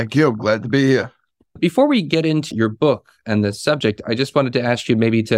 Thank you. Glad to be here. Before we get into your book and the subject, I just wanted to ask you maybe to,